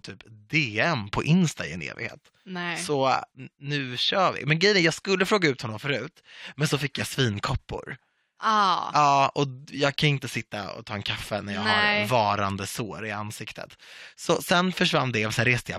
typ DM på Insta i en evighet. Nej. Så nu kör vi. Men grejen är, jag skulle fråga ut honom förut, men så fick jag svinkoppor. Ah. Ja, och jag kan inte sitta och ta en kaffe när jag Nej. har varande sår i ansiktet. Så sen försvann det och sen reste jag